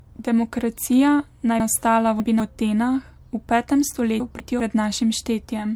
Demokracija naj bi nastala v Atenah v petem stoletju pred našim štetjem.